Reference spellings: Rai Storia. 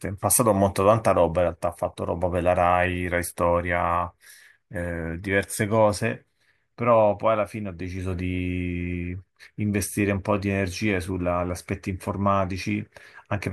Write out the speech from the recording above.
in passato ho montato tanta roba, in realtà ho fatto roba per la Rai, Rai Storia, eh, diverse cose, però poi alla fine ho deciso di investire un po' di energie sugli aspetti informatici, anche